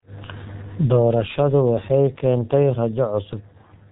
Doorashadu waxay keentay rajo cusub.